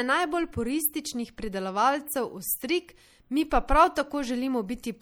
najbolj purističnih pridelovalcev ostrig, mi pa prav tako želimo biti